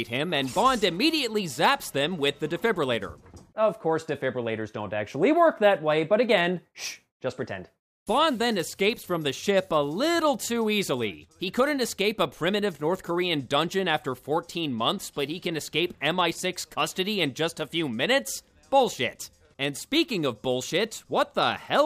him, and Bond immediately zaps them with the defibrillator. Of course, defibrillators don't actually work that way, but again, shh, just pretend. Bond then escapes from the ship a little too easily. He couldn't escape a primitive North Korean dungeon after 14 months, but he can escape MI6 custody in just a few minutes? Bullshit. And speaking of bullshit, what the hell